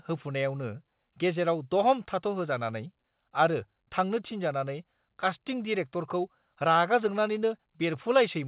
होफुनायावनो गेजेराव दह'म थाथ'होजानानै आरो थांनो थिनजानानै कास्टिं डिरेकट'रखौ रागा जोंनानैनो बेरफुलायसैमोन